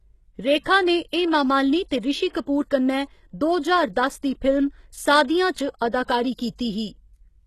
रेखा ने हेमा मालिनी ते रिशी कपूर कन्नै दो ज्हार दस दी फिल्म सादियां च अदाकारी कीती ही।